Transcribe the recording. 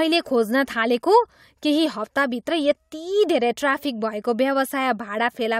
मैले खोज्न थालेको केही हप्ताभित्रै यति धेरै ट्राफिक भएको व्यवसाय भाडा फेला